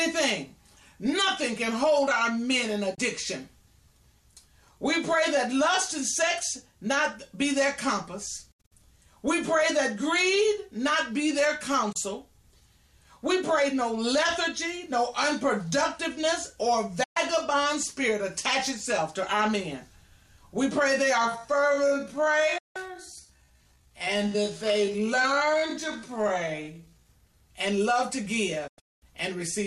anything. Nothing can hold our men in addiction. We pray that lust and sex not be their compass. We pray that greed not be their counsel. We pray no lethargy, no unproductiveness, or vagabond spirit attach itself to our men. We pray they are fervent prayers and that they learn to pray and love to give and receive